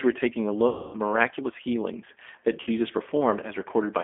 we're taking a look miraculous healings that Jesus performed as recorded by